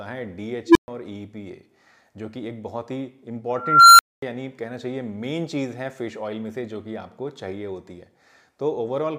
है डी और ई e जो कि एक बहुत ही इंपॉर्टेंट यानी कहना चाहिए मेन चीज़ है फ़िश ऑयल में से जो कि आपको चाहिए होती है तो ओवरऑल